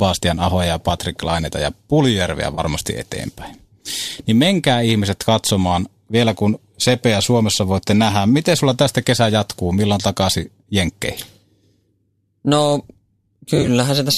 Sebastian Ahoja ja Patrick Laineta ja Puljärveä varmasti eteenpäin. Niin menkää ihmiset katsomaan vielä kun Sepeä Suomessa voitte nähdä. Miten sulla tästä kesä jatkuu? Milloin takaisin Jenkkeihin? No kyllähän se tässä